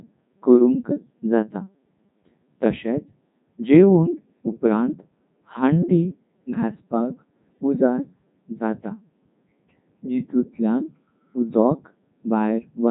करूनक जाता। तसेच जेवण उरपांत हांडी घासपाक उजळ जाता। जियतुल्यान उदक भायर